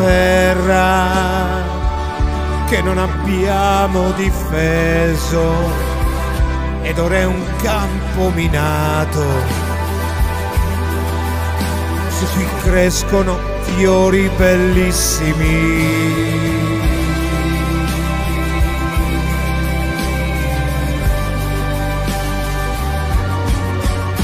terra che non abbiamo difeso ed ora è un campo minato su cui crescono fiori bellissimi.